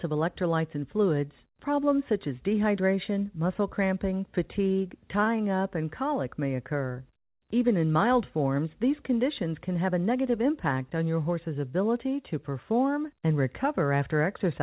of electrolytes and fluids, problems such as dehydration, muscle cramping, fatigue, tying up, and colic may occur. Even in mild forms, these conditions can have a negative impact on your horse's ability to perform and recover after